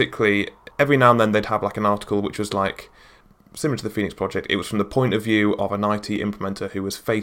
basically every now and then they'd have like an article which was like similar to the Phoenix Project. It was from the point of view of an IT implementer who was facing